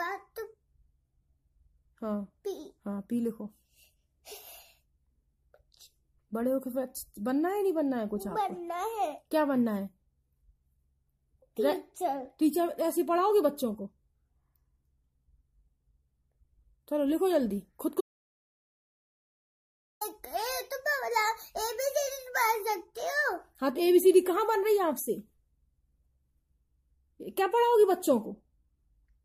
बाद तो हाँ पी हाँ पी लिखो बड़े होके बनना है नहीं बनना है कुछ आपको बनना है क्या बनना है टीचर टीचर ऐसे पढ़ाओगे बच्चों को चलो लिखो जल्दी खुद को एक ए तो बन सकती हो हाँ तो एबीसीडी कहाँ बन रही है आपसे क्या पढ़ाओगी बच्चों को